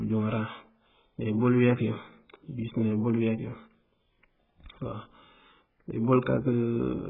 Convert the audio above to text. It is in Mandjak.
bunjúŋaran. Me ibol iyeekun bëwisëna ibol iyeekun.